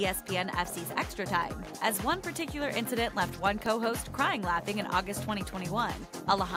ESPN FC's Extra Time, as one particular incident left one co host crying laughing in August 2021. Alejandro